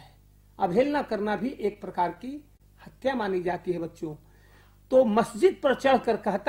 है अवहेलना करना भी एक प्रकार की हत्या मानी जाती है बच्चों तो मस्जिद पर चढ़कर कहता